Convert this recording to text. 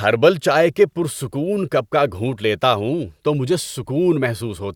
herbal چائے کے پرسکون کپ کا گھونٹ لیتا ہوں تو مجھے سکون محسوس